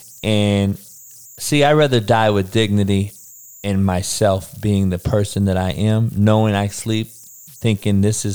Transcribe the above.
And see, i rather die with dignity and myself being the person that I am, knowing I sleep thinking this is